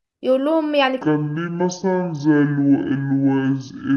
يقول لهم يعني كان ليه مثلا زي الو... الوز...